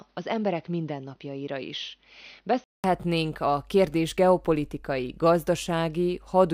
az emberek mindennapjaira is. Beszélhetnénk a kérdés geopolitikai, gazdasági, hadügyi